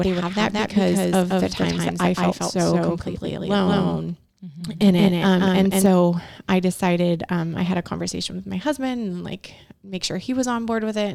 they would have that because of the times that I felt so completely alone mm-hmm. in it. Um, and so I decided um, I had a conversation with my husband and like make sure he was on board with it